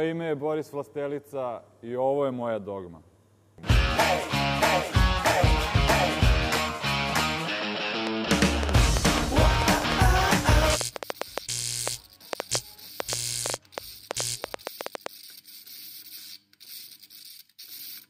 ime je Boris Vlastelica i ovo je moja dogma.